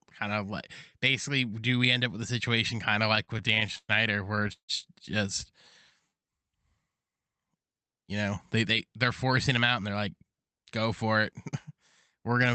Kind of like basically, do we end up with a situation kind of like with Dan Snyder, where it's just you know they they they're forcing him out, and they're like, go for it. We're gonna